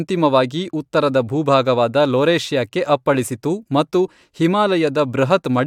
ಅಂತಿಮವಾಗಿ ಉತ್ತರದ ಭೂಭಾಗವಾದ ಲೊರೇಷಿಯಾಕ್ಕೆ ಅಪ್ಪಳಿಸಿತು ಮತ್ತು ಹಿಮಾಲಯದ ಬೃಹತ್